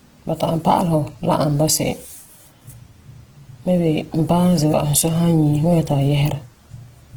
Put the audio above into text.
Ba ta'am pa'alɛ fu la n ani se'em. Maybe Ba'a n ze wa, a sunsua san yie, fu wan nyɛ ti a yɛsera